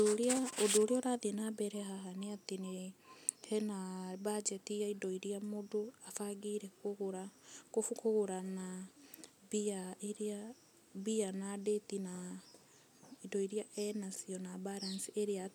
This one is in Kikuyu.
ũrĩa ũrathiĩ na mbere haha nĩ atĩ hena budget ya indo iria mũndũ abangĩire kũgũra na mbia iria, na mbia na date na indo iria enacio, na balance irĩa